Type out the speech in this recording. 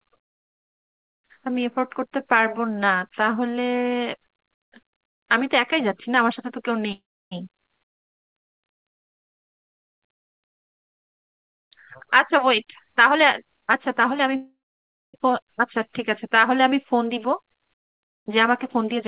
আমি এফোর্ট করতে পারবো না তাহলে আমি তো একাই যাচ্ছি না আমার সাথে তো কেউ নেই আচ্ছা ওয়েট তাহলে আচ্ছা তাহলে আমি ফো- আচ্ছা ঠিক আছে তাহলে আমি ফোন দিব যে আমাকে ফোন দিয়ে